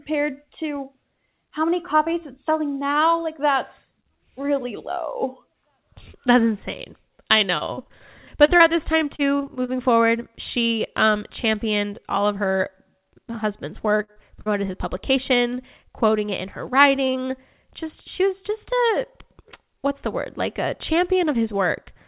compared to how many copies it's selling now, like that's really low. That's insane. I know. But throughout this time too, moving forward, she um championed all of her husband's work, promoted his publication, quoting it in her writing, just she was just a what's the word? Like a champion of his work.